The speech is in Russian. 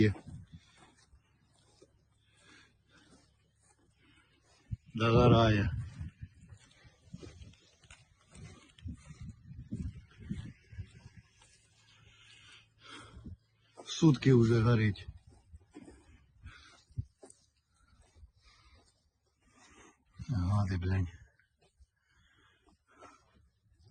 Догорая. Сутки уже горить. Гады, блядь.